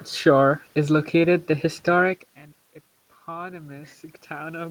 shore is located the historic and eponymous town of Grand